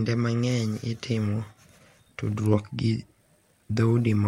mang’eny itimo tudruok gi dhoudi